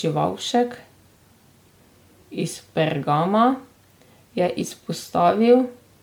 Počivavšek iz Pergama je izpostavil